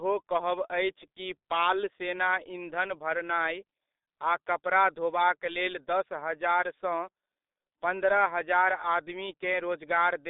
कहब अछि कि पाल सेना ईंधन भरनाइ आ कपड़ा धोबाक लेल दस हजार सँ पन्द्रह हजार आदमीकेँ रोजगार